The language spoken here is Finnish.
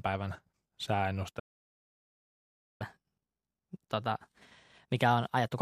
päivän sääennuste tota, mikä on ajettu